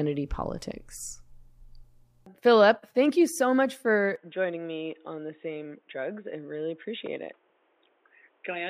Politics. Philip, thank you so much for joining me on the same drugs. I really appreciate it. Can I